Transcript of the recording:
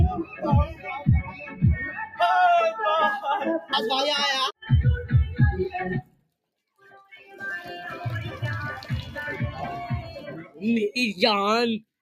मेरी जान